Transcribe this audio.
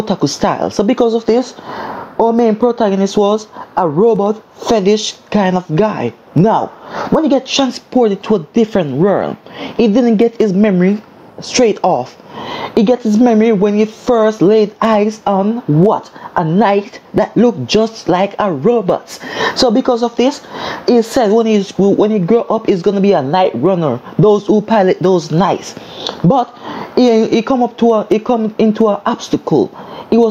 otaku styles. So because of this, our main protagonist was a robot fetish kind of guy. Now, when he get transported to a different world, he didn't get his memory straight off. He gets his memory when he first laid eyes on what? A knight that looked just like a robot. So because of this, he said when he's when he grew up he's gonna be a knight runner. Those who pilot those knights. But he, he come up to a he come into an obstacle. He was